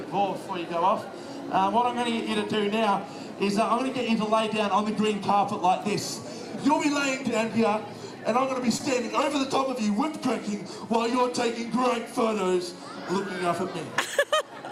more before you go off. Uh, what I'm going to get you to do now is uh, I'm going to get you to lay down on the green carpet like this. You'll be laying down here, and I'm going to be standing over the top of you, whip cracking, while you're taking great photos, looking up at me.